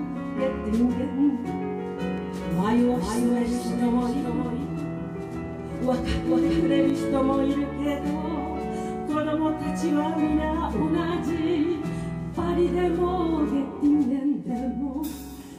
レッテンゲン眉を潜める人もいる分かってくれる人もいるけど子供たちは皆同じパリでもゲッティンゲンでも